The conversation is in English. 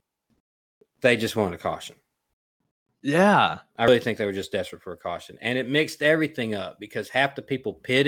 they just wanted a caution. Yeah. I really think they were just desperate for a caution. And it mixed everything up because half the people pitted,